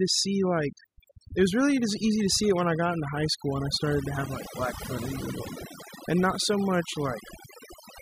to see like it was really just easy to see it when I got into high school and I started to have like black friends and whatnot. And not so much like